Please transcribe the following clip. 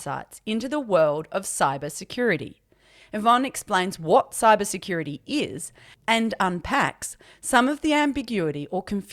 insights into the world of cybersecurity. Yvonne explains what cybersecurity is and unpacks some of the ambiguity or